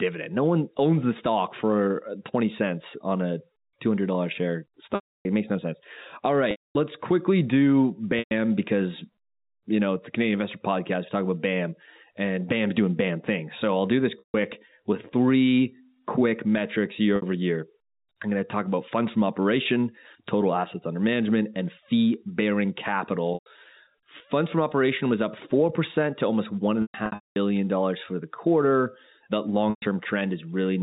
dividend. No one owns the stock for uh, 20 cents on a $200 share stock. it makes no sense. All right, let's quickly do BAM because you know, it's the Canadian Investor Podcast. We talk about BAM and BAM's doing BAM things. So I'll do this quick with three quick metrics year over year. I'm going to talk about funds from operation, total assets under management, and fee bearing capital. Funds from operation was up 4% to almost $1.5 billion for the quarter. That long-term trend is really